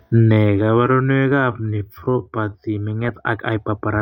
Nee kabarunoikab Nephropathy, ming'et ak